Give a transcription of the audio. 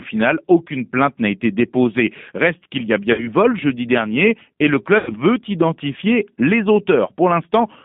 final, aucune plainte n'a été déposée. Reste qu'il y a bien vol jeudi dernier et le club veut identifier les auteurs. Pour l'instant,